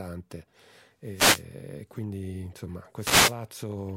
importante. E eh, quindi, insomma, questo palazzo